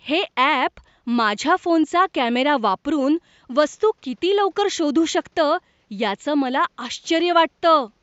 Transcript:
हे अॅप माझ्या फोनचा कॅमेरा वापरून वस्तू किती लवकर शोधू शकतं याचं मला आश्चर्य वाटतं.